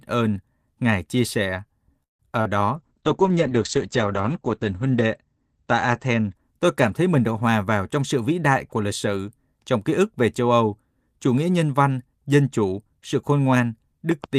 ơn ngài chia sẻ ở đó tôi cũng nhận được sự chào đón của tình huynh đệ tại athens tôi cảm thấy mình được hòa vào trong sự vĩ đại của lịch sử trong ký ức về châu âu chủ nghĩa nhân văn dân chủ sự khôn ngoan đức